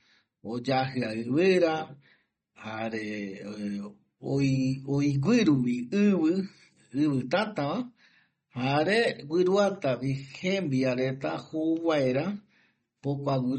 oyajƚa ƚvƚra jare oiguƚruvi ƚvƚ tätava jare guƚroatavi jembia reta jou vaera jokua